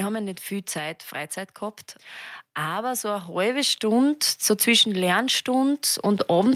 haben ja nicht viel Zeit, Freizeit gehabt. Aber so eine halbe Stunde, so zwischen Lernstunde und